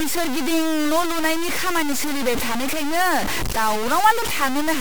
सोरगिदिं न'लुनायनि खामानि सोलिबाय थानायखायनो दावरावआनो थानोनो